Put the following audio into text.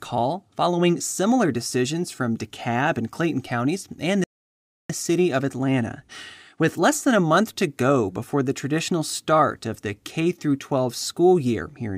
call following similar decisions from DeKalb and Clayton counties and the city of Atlanta. With less than a month to go before the traditional start of the K through 12 school year here